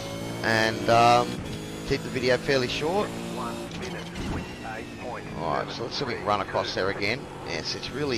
And um, keep the video fairly short. Alright, so let's see if we can run across there again. Yes, it's really